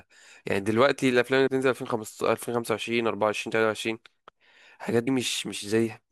يعني دلوقتي الافلام اللي بتنزل 2015 2025 24 23 الحاجات دي مش مش زي